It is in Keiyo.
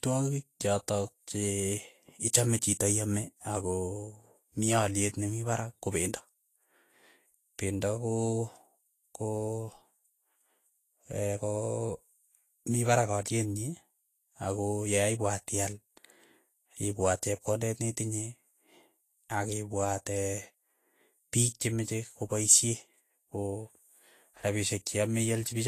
amitwogik chotok che ichame chito iame ako mi alyet ne mii parak ko pendo, pendo ko ko ko miparak alyet nyi ako ya ipwat ial ipwat chepkondet netinye, akipwat piik chemeche kopaishe ko rapishek che ame ialchi